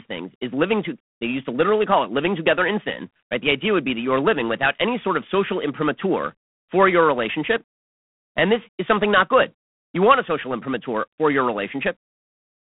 things is living to, they used to literally call it living together in sin, right? The idea would be that you are living without any sort of social imprimatur for your relationship. And this is something not good. You want a social imprimatur for your relationship.